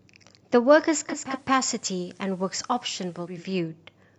the worker's capacity and works option will be reviewed